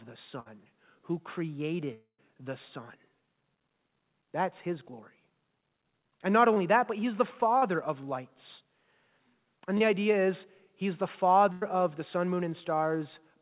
the sun, who created the sun? That's his glory. And not only that, but he's the Father of lights. And the idea is he's the Father of the sun, moon, and stars